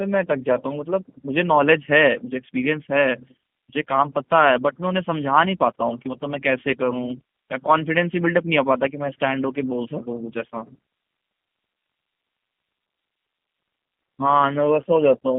पे मैं अटक जाता हूँ मतलब मुझे नॉलेज है मुझे एक्सपीरियंस है मुझे काम पता है बट मैं उन्हें समझा नहीं पाता हूँ कि मतलब मैं कैसे करूँ या कॉन्फिडेंस ही बिल्डअप नहीं हो पाता कि मैं स्टैंड होके बोल सकूँ कुछ ऐसा हाँ नर्वस हो जाता